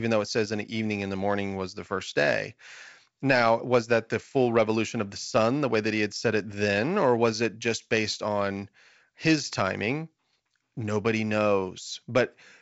though it says an evening and the morning was the first day. Now, was that the full revolution of the sun, the way that he had said it then, or was it just based on his timing? Nobody knows. But